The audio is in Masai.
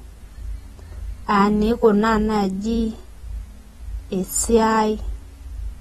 aa iniikunaa naaji esiai,